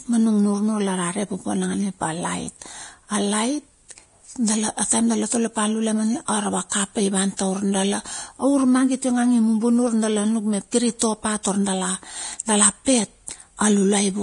manung nurnur, lar a re popan naganda mep a lait. A lait dala a taim dala tolepa luluai ma uda a arvakapa i wan tour dala a urmangit ionga i mumbunur ala nuk mep kir i topa tur dala pet. A luluai i